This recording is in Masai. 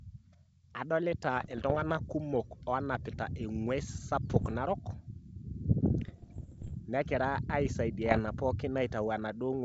Adolita iltung'anak kumok onapita eng'ues sapuk narok, nekira aisaidiana pookin aitau enaduo